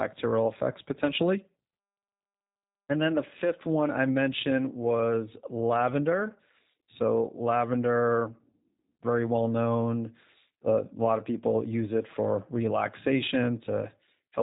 effects potentially. And then the fifth one I mentioned was lavender. So lavender, very well known. Uh, a lot of people use it for relaxation to help